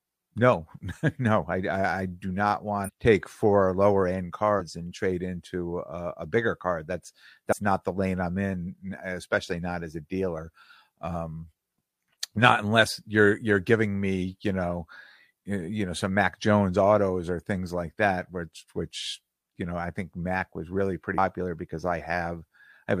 no, no, I, I, I do not want take four lower end cards and trade into a, a, bigger card. That's that's not the lane I'm in, especially not as a dealer. Um, not unless you're you're giving me, you know, you know, some Mac Jones autos or things like that, which which you know, I think Mac was really pretty popular because I have I have